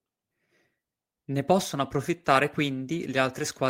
Ne possono approfittare quindi le altre squadre